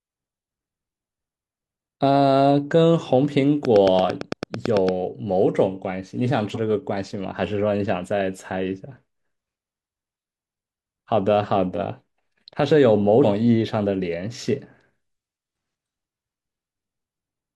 呃，跟红苹果有某种关系，你想知这个关系吗？还是说你想再猜一下？好的，好的，它是有某种意义上的联系。